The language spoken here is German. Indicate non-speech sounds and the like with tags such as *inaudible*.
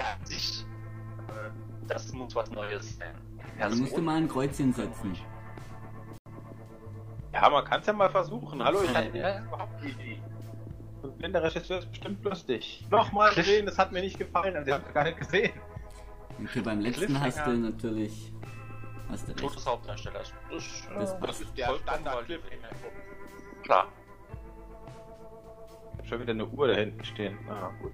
an sich, äh, das muss was Neues sein. Person. Da also, musst du mal ein Kreuzchen setzen. Ja, man kann es ja mal versuchen. Hallo, ich hatte *laughs* ja. überhaupt die Idee. Und wenn der Regisseur ist bestimmt lustig. Nochmal sehen, das hat mir nicht gefallen, also ich habe gar nicht gesehen. Okay, beim letzten hast du natürlich. Hast du recht. Todeshauptdarsteller. Das, äh, das, das, das ist der Standard Klar schon wieder eine Uhr da hinten stehen. Na gut,